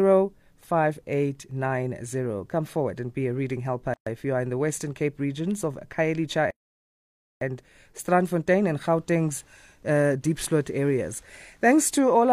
5890. Come forward and be a reading helper if you are in the Western Cape regions of Khayelitsha and Strandfontein and Gauteng's uh, Diepsloot areas. Thanks to all